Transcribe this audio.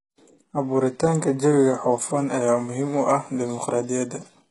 Abuuritaanka jawi hufan ayaa muhiim u ah dimuqraadiyadda.